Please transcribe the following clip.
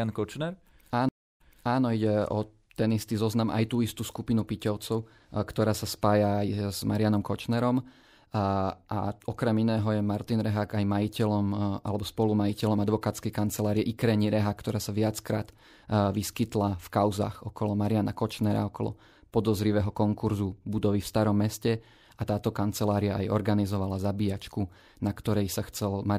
Kočner? Áno, ide o ten istý zoznam, aj tú istú skupinu piteľcov, ktorá sa spája aj s Marianom Kočnerom. A, a okrem iného je Martin Rehák aj majiteľom alebo spolumajiteľom advokátskej kancelárie Ikreni Rehák, ktorá sa viackrát vyskytla v kauzach okolo Mariana Kočnera, okolo podozrivého konkurzu budovy v Starom meste a táto kancelária aj organizovala zabíjačku, na ktorej sa chcel